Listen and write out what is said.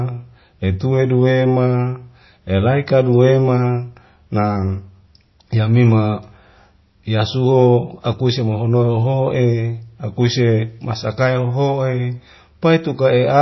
etue duwema elaika luwema na yamima yasuho akuse mohono hoho'e akuise mas akai ro hohe paituka e